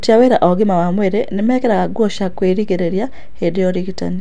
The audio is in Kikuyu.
Aruti a wĩra a ũgima wa mwĩrĩ nĩmekĩraga nguo cia kwĩrigĩrĩria hĩndĩ ya ũrigitani